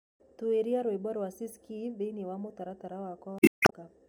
tuuria rwĩmbo rwa siskii thĩĩni wa mũtaratara wakwa